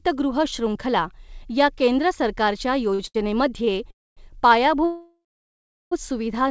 शीतगृह शृंखला या केंद्र सरकारच्या योजनेमध्ये पायाभूत सुविधा